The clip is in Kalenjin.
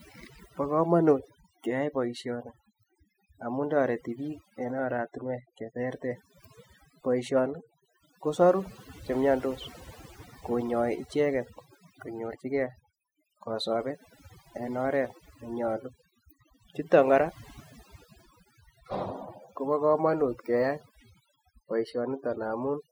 Bo komonut keyai boishoni amun toreti bik en oratinwek cheterter, boishoni kosoru chemiondos konyoi icheket konyorchigee kosobet en oret nenyolu,. Chuton Koraa Kobo komonut keyai boishoniton amun